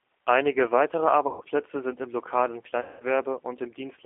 Einige weitere Arbeitsplätze sind im lokalen Kleingewerbe und im